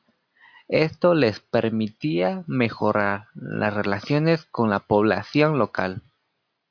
Esto les permitía mejorar las relaciones con la población local.